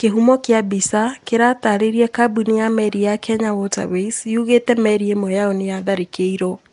Kĩhumo kia mbica kĩratarĩria Kambuni ya meri ya kenya waterways yugite merĩ ĩmwe yao nĩyatharĩkĩirwo,